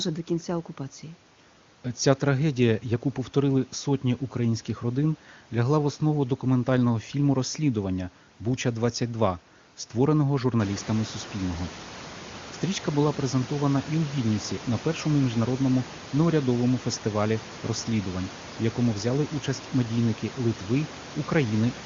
до кінця окупації. Ця трагедія, яку повторили сотні українських родин, лягла в основу документального фільму розслідування Буча 22 створеного журналістами Суспільного. Стрічка була презентована і у Вільнюсі на першому міжнародному неурядовому фестивалі розслідувань, в якому взяли участь медійники Литви, України,